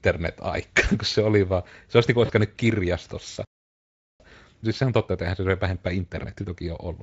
internetaikaa, kun se oli vaan, se olisi niinku koska nyt kirjastossa. Siis se on totta, että eihän se vähempää internetti toki ole ollut,